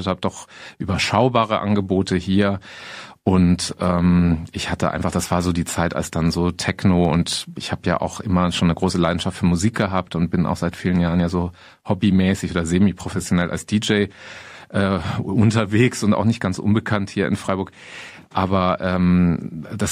habe, doch überschaubare Angebote hier. Und ähm, ich hatte einfach, das war so die Zeit, als dann so Techno und ich habe ja auch immer schon eine große Leidenschaft für Musik gehabt und bin auch seit vielen Jahren ja so hobbymäßig oder semi-professionell als DJ äh, unterwegs und auch nicht ganz unbekannt hier in Freiburg. Aber ähm, das